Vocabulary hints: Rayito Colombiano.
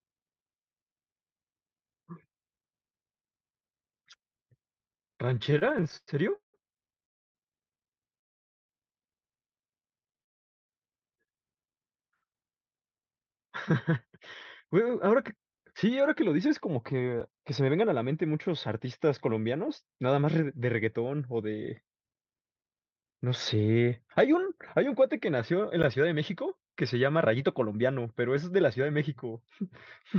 ¿Ranchera? ¿En serio? Güey, ahora que, sí, ahora que lo dices, como que, que se me vengan a la mente muchos artistas colombianos, nada más re- de reggaetón o de, no sé. Hay un, hay un cuate que nació en la Ciudad de México que se llama Rayito Colombiano, pero es de la Ciudad de México.